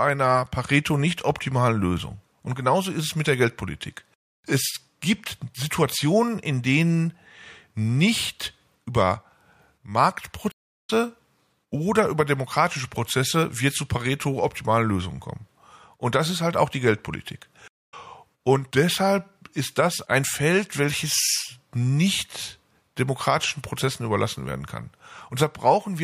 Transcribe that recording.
einer Pareto nicht optimalen Lösung. Und genauso ist es mit der Geldpolitik. Es gibt Situationen, in denen nicht über Marktprozesse oder über demokratische Prozesse wir zu Pareto optimalen Lösungen kommen. Und das ist halt auch die Geldpolitik. Und deshalb ist das ein Feld, welches nicht demokratischen Prozessen überlassen werden kann. Und da brauchen